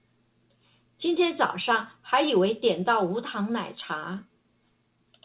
今天早上還以為點到無糖奶茶